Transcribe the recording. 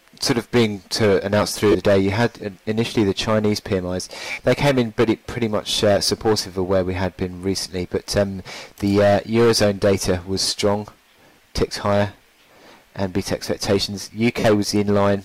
sort of being to announced through the day. You had initially the Chinese PMIs; they came in pretty pretty much uh, supportive of where we had been recently. But um, the uh, eurozone data was strong, ticked higher, and beat expectations. UK was in line